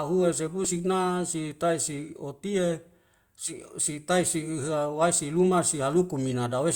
sepusik na si tai si oti'e si' sitai si he'wai siluma sihaluku mina dawese